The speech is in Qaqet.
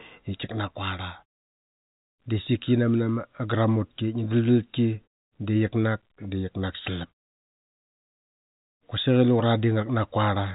ip kiknak kuarla. De sika qi namana ma gramutki ip ngi daldalki de qiknak, de qiknak salap. Kausik i lungra de ngaraknak kuarla.